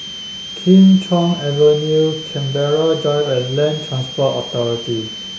Kim Chuan Avenue Canberra Drive and Land Transport Authority